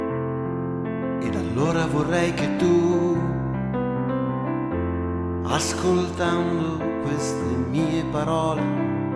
Ed allora vorrei che tu, ascoltando queste mie parole,